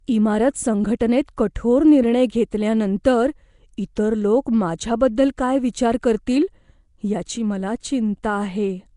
इमारत संघटनेत कठोर निर्णय घेतल्यानंतर इतर लोक माझ्याबद्दल काय विचार करतील याची मला चिंता आहे.